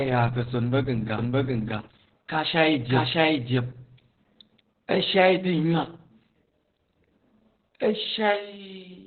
ka̱son ba̱gungang, ka shai dyep a shai du̱nywa, ashai